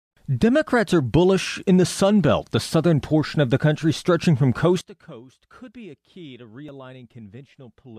Democrats are bullish in the Sun Belt. The southern portion of the country, stretching from coast to coast, could be a key to realigning conventional